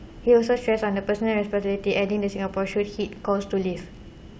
he also stressed on the personal responsibility adding that Singaporeans should heed calls to leave